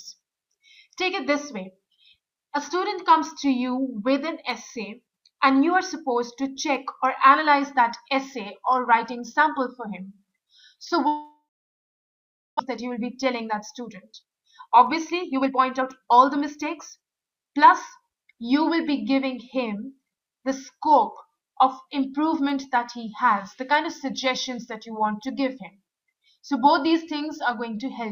Take it this way a student comes to you with an essay, and you are supposed to check or analyze that essay or writing sample for him. So, what that you will be telling that student? Obviously, you will point out all the mistakes, plus, you will be giving him the scope of improvement that he has, the kind of suggestions that you want to give him. So both these things are going to help